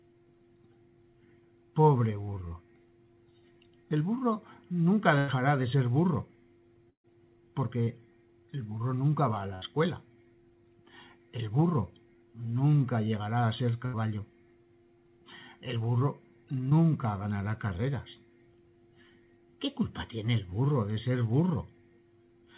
pobre burro. El burro nunca dejará de ser burro, porque el burro nunca va a la escuela. El burro nunca llegará a ser caballo. El burro nunca ganará carreras. ¿Qué culpa tiene el burro de ser burro?